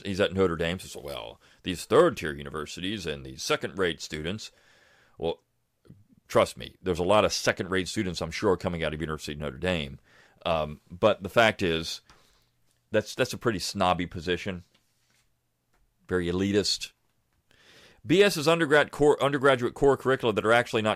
he's at Notre Dame, so well, these third tier universities and these second rate students. Well, trust me, there's a lot of second rate students, I'm sure, coming out of University of Notre Dame. Um, but the fact is, that's that's a pretty snobby position. Very elitist. BS is undergrad core, undergraduate core curricula that are actually not